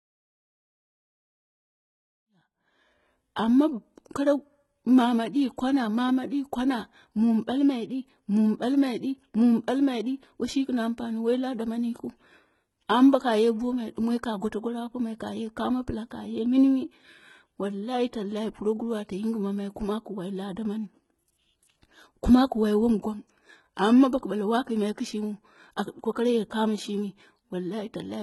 bow tawo lamna ma mamyen mawu wu ye duko ma lapiya. Amma kare mama di kwana mama di kwana mumi balmai di mumi balmai di, mumi ɓalmai ɗi woshi gin ampaniu woi lada mani yikiu, amma boka ye bomai ɗumoi ka goto goro apomai kaye kamo pla kaye minmi walahi tallahi puroguru ate yingima mai kuma aku wai lada mani. Kuma aku wai wom gwang. Amma boku ɓale waku yimai kishimiu aka duko kane ye kamoshimi wallahi talahi